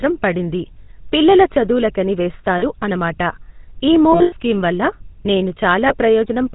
పడింది. పిల్లల చదువులుకని వేస్తారు అనమాట. ఈ మూడు స్కీమ్ వల్ల నేను చాలా ప్రయోజనం